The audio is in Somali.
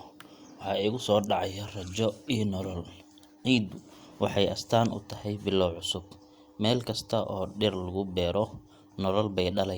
waxa igu soo dhacaya rajo iyo nolol. Ciiddu waxay astaan u tahay bilow cusub – meel kasta oo dhir lagu abuuro, nolol bay